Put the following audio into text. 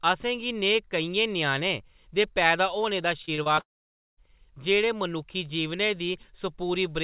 असेंगी नेह् केइयें ञ्याणें दे पैदा होने दा शीरवाद जेह्‌‌ड़े मनुक्खी जीवनै दी सपूरी